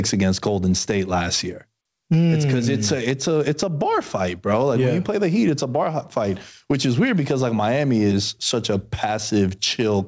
against Golden State last year. Mm. It's because it's a it's a it's a bar fight, bro. Like yeah. when you play the Heat, it's a bar fight, which is weird because like Miami is such a passive, chill